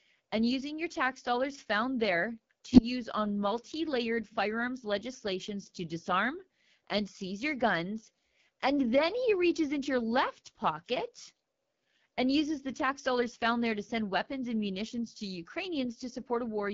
and using your tax dollars found there to use on multi layered firearms legislations to disarm and seize your guns. And then he reaches into your left pocket and uses the tax dollars found there to send weapons and munitions to Ukrainians to support a war